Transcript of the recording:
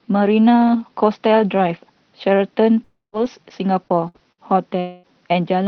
Marina Coastal Drive Sheraton Towers Singapore Hotel and Jalan